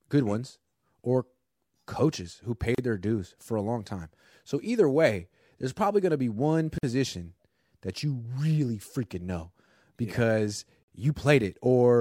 good ones, or coaches who paid their dues for a long time. So either way, there's probably going to be one position that you really freaking know because yeah. you played it or